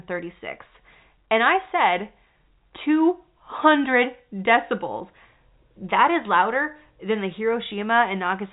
136. And I said 200 decibels. That is louder than the Hiroshima and Nagasaki